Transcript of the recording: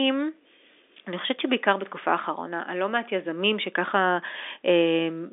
אני חושבת שבעיקר בתקופה האחרונה, הלא מעט יזמים שככה אה,